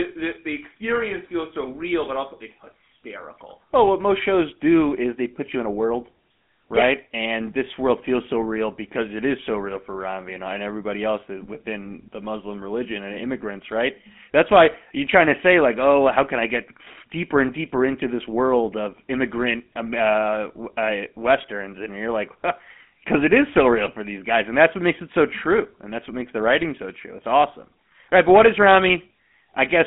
the, the, the experience feels so real, but also it's hysterical. Oh, what most shows do is they put you in a world right? Yeah. And this world feels so real because it is so real for Ramy and, and everybody else within the Muslim religion and immigrants, right? That's why you're trying to say like, oh, how can I get deeper and deeper into this world of immigrant um, uh, uh, westerns? And you're like. Because it is so real for these guys, and that's what makes it so true, and that's what makes the writing so true. It's awesome, right? But what is Ramy? I guess